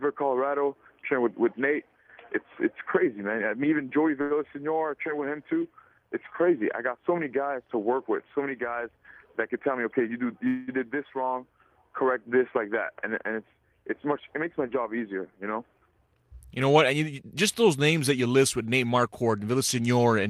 Colorado, train with with Nate. It's it's crazy, man. I mean, even Joey Villasenor, I train with him too. It's crazy. I got so many guys to work with, so many guys that could tell me, okay, you do you did this wrong, correct this like that, and and it's it's much it makes my job easier, you know. You know what? And you, just those names that you list with Nate Marquardt, Villasenor, and